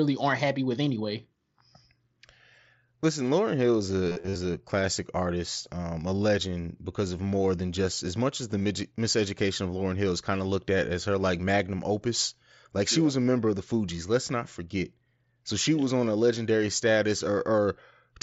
really aren't happy with anyway. Listen, Lauryn Hill is a is a classic artist, um, a legend because of more than just as much as the miseducation of Lauryn Hill is kind of looked at as her like magnum opus. Like she yeah. was a member of the Fugees. Let's not forget. So she was on a legendary status or, or